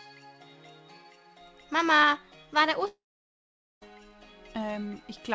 Mama, war der Ähm, ich